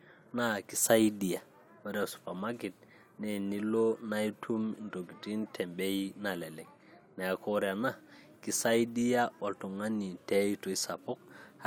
naa kisaidia ore o supermarket naa tenilo naa itum intokitin tembei nalelek neeku ore ena kisaidia oltung'ani tiay oitoi sapuk